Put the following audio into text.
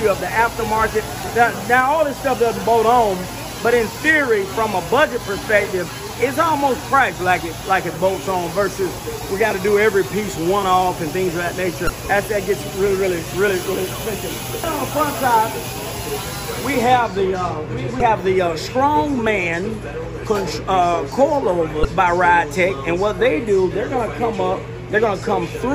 of the aftermarket. Now, now all this stuff doesn't bolt on, but in theory, from a budget perspective, it's almost priced like it like it bolts on versus we got to do every piece one off and things of that nature that gets really, really, really, really expensive. Then on the front side, we have the uh, have the uh, man uh, coilovers by RideTech, and what they do, they're gonna come up they're going to come through